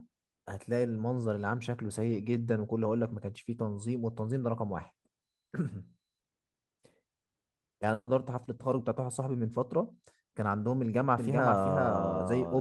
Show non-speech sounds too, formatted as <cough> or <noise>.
هتلاقي المنظر العام شكله سيء جدا وكله هقول لك ما كانش فيه تنظيم والتنظيم ده رقم واحد <clears throat> يعني انا حضرت حفلة تخرج بتاعت واحد صاحبي من فترة كان عندهم الجامعة فيها زي اوبرا